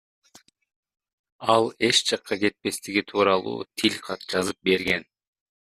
Ал эч жакка кетпестиги тууралуу тил кат жазып берген.